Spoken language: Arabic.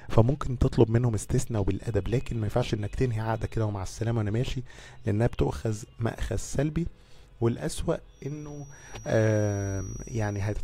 فممكن تطلب منهم استثناء وبالادب لكن ما ينفعش انك تنهي عقدك كده ومع السلامه وانا ماشي لانها بتؤخذ ماخذ سلبي والأسوأ انه يعني